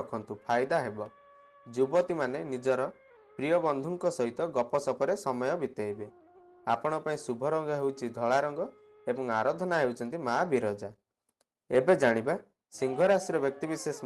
ରଖନ୍ତୁ ଫାଇଦା ହେବ ଯୁବତୀମାନେ ନିଜର ପ୍ରିୟ ବନ୍ଧୁଙ୍କ ସହିତ ଗପସପରେ ସମୟ ବିତେଇବେ ଆପଣ ପାଇଁ ଶୁଭ ରଙ୍ଗ ହେଉଛି ଧଳା ରଙ୍ଗ ଏବଂ ଆରାଧନା ହେଉଛନ୍ତି ମା' ବିରଜା ଏବେ ଜାଣିବା ସିଂହରାଶିର ବ୍ୟକ୍ତିବିଶେଷମାନଙ୍କ